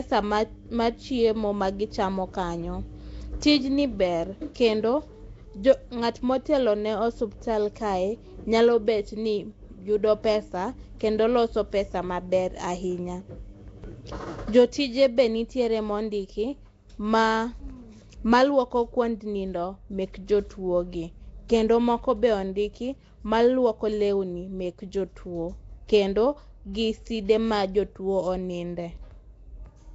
pesa mar mar chiemo ma gichamo kanyo. Tijni ber kendo, jo, ngát ma otelo e osiptal kae nyalo bet ni yudo pesa, kendo loso pesa maber ahinya. Jotije be nitiere ma ondiki, ma malwoko kwond nindo mek jotwo gi. Kendo moko bende ondiki maluoko lewni mek jotwo. Kendo giside ma jotwo oninde.